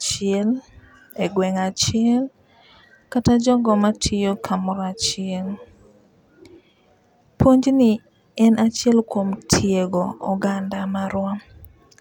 achiel e gweng' achiel kata jogo matiyo kamoro achiel. Puonj ni en achiel kuom tiego oganda marwa